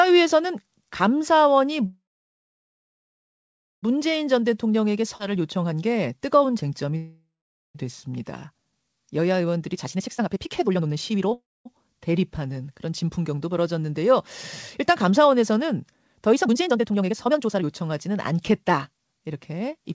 법사위에서는 감사원이 문재인 전 대통령에게 서면 조사를 요청한 게 뜨거운 쟁점이 됐습니다. 여야 의원들이 자신의 책상 앞에 피켓 올려놓는 시위로 대립하는 그런 진풍경도 벌어졌는데요. 일단 감사원에서는 더 이상 문재인 전 대통령에게 서면 조사를 요청하지는 않겠다. 이렇게